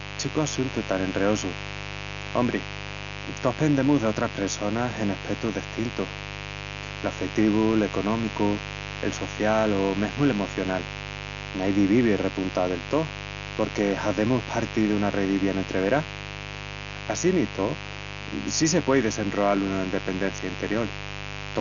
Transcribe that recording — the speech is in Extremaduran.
chicu assuntu tan enreosu... Ombri, tós pendemus d'otras pressonas en espetus destintus. L'afetivu, l'económicu, el social o mesmu l'emocional... Naidi vivi repuntau del tó, porque hazemus parti duna redi bien entreverá. Assín i tó, sí se puei desenroal una endependencia interiol,: